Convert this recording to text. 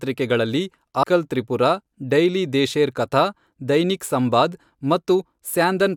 ದಿನಪತ್ರಿಕೆಗಳಲ್ಲಿ Ajkal Tripura, Daily Desher Katha, Dainik Sambad ಮತ್ತು ಸ್ಯಾಂದನ್